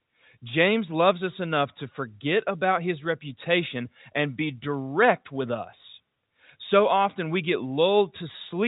James loves us enough to forget about his reputation and be direct with us. So often we get lulled to sleep